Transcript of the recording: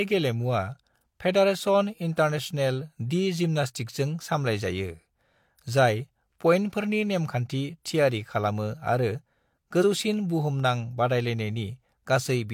गेलेमुवा Fédération Internationale de जिम्नास्टिकजों सामलायजायो, जाय पइन्टफोरनि नेमखान्थि थियारि खालामो आरो गोजौसिन बुहुमनां बादायलायनायनि गासै